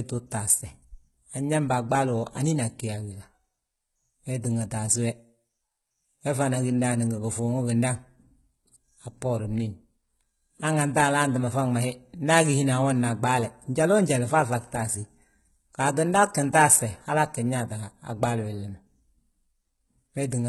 wéeti, utaaste; Anyaa, a ɓaali wo anínaa ggí yaa a wi ga? Wee tínga taasí we, we fana gí ndaani ngi gifuuŋi gindaŋ, a bboori bnín. Hanganti alaanti ma faŋ ma hi, nda agí hina awodni a ɓaale njaloo njal fo aŧagi taasí. Gaatu nda agín taaste halaa ggín yaata a ɓaali willi ma, wee tínga